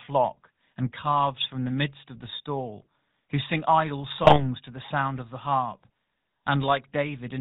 flock, and calves from the midst of the stall, who sing idle songs to the sound of the harp and, like David,